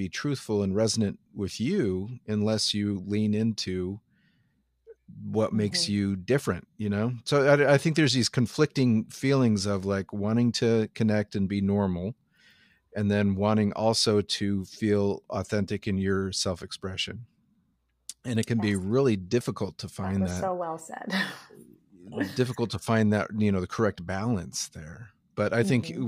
truthful and resonant with you unless you lean into what makes mm-hmm. you different you know so I, I, think there's these conflicting feelings of like wanting to connect and be normal and then wanting also to feel authentic in your self-expression and it can yes. be really difficult to find that, that so well said uh, difficult to find that you know the correct balance there but i think mm-hmm.